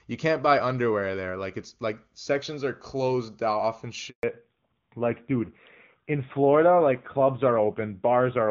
you can't buy underwear there. Like it's like sections are closed off and shit. Like dude, in Florida, like clubs are open, bars are